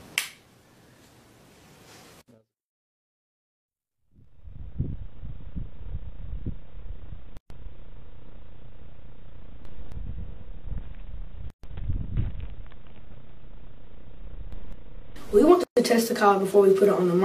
We want to test the car before we put it on the